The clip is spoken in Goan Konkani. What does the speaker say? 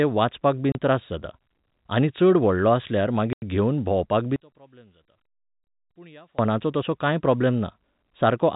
ते वाचपाकबीन त्रास जातात. आनी चड व्हडलो आसल्यार मागीर घेवन भोंवपाकबी तो प्रोबलेम जाता. पूण ह्या फोनाचो तसो कांय प्रोब्लॅम ना, सारको